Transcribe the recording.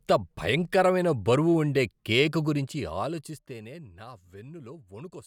భయంకరమైన బరువు ఉండే కేక్ గురించి ఆలోచిస్తేనే నా వెన్నులో వొణుకొస్తోంది